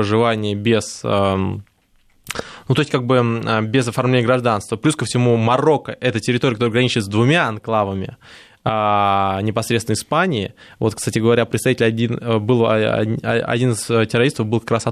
проживания без эм, ну, то есть как бы а, без оформления гражданства. Плюс ко всему, Марокко — это территория, которая граничит с двумя анклавами а, непосредственно Испании. Вот, кстати говоря, представитель один, э, был, а, а, один из э, террористов был как раз